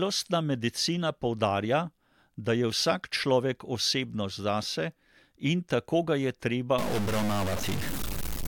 Celostna medicina poudarja, da je vsak človek osebnost zase, in tako ga je treba obravnavati.